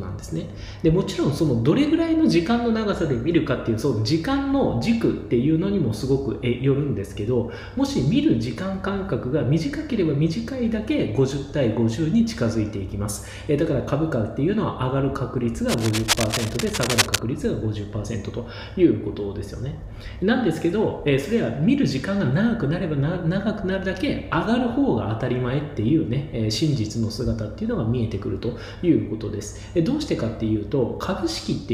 なんですねでもちろんそのどれぐらいの時間の長さで見るかっていうその時間の軸っていうのにもすごくよるんですけどもし見る時間間隔が短ければ短いだけ50対50に近づいていきますえだから株価っていうのは上がる確率が50%で下がる確率が50%ということですよねなんですけど、えそれは見る時間間が長くなれば長くなるだけ上がる方が当たり前っていうね、え真実の姿っていうのが見えてくるということです。どうしてかっていうと株式って